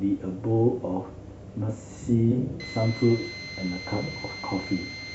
be a bowl of muesli some fruits and a cup of coffee